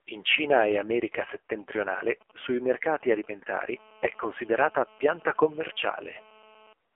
In Cina e America Settentrionale, sui mercati alimentari, è considerata pianta commerciale.